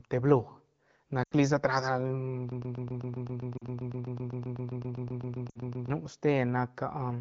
teblo nac li sa traga nu ste nac